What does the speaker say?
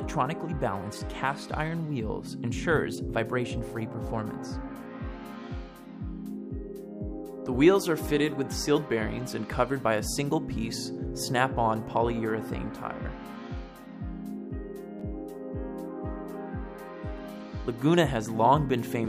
electronically balanced cast iron wheels ensures vibration-free performance. The wheels are fitted with sealed bearings and covered by a single-piece, snap-on polyurethane tire. Laguna has long been famous